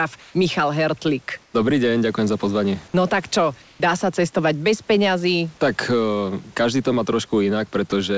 Michal Hertlik. Dobrý deň, ďakujem za pozvanie. No tak čo, dá sa cestovať bez peňazí? Tak e, každý to má trošku inak, pretože